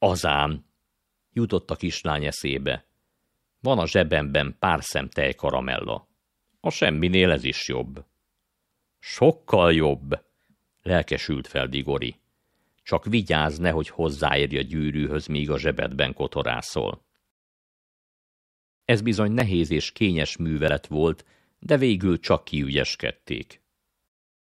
Azám! jutott a kislány eszébe. Van a zsebemben pár szem tejkaramella. A semminél ez is jobb. Sokkal jobb! Lelkesült fel Digori. Csak vigyázz, nehogy hozzáérj a gyűrűhöz, míg a zsebedben kotorászol. Ez bizony nehéz és kényes művelet volt, de végül csak kiügyeskedték.